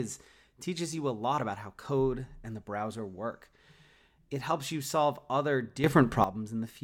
is, teaches you a lot about how code and the browser work it helps you solve other different problems in the